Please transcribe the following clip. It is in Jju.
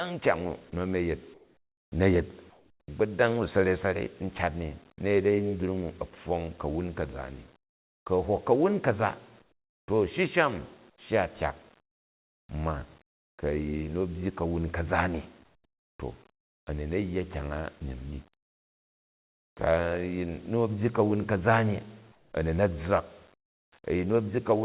kyang u nu a̱mi a̱ yet na yet a̱gbodary sarei sarei u cat ni, na̱ yet ambyring u, a pfong ka̱wun ka̱za ni. Ku̱ a hok kawun ka̱za, to shishan shya u tyak, ma ku̱ a̱yin nu a̱ byyi ka̱wun ka̱za ni. To a ni na̱ yya kyang a meyim ni ku̱ a̱yin nu a byyi ka̱vun ka̱za ni, a̱ ni na̱ zza̱k, ayin nu a̱ wbyyi ka̱wun